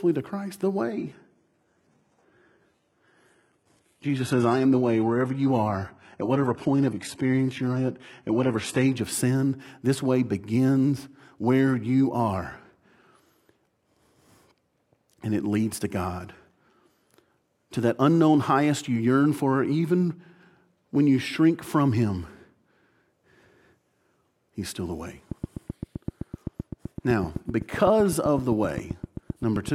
to Christ, the way. Jesus says, I am the way wherever you are, at whatever point of experience you're at, at whatever stage of sin, this way begins where you are. And it leads to God, to that unknown highest you yearn for, even when you shrink from Him. He's still the way. Now, because of the way, number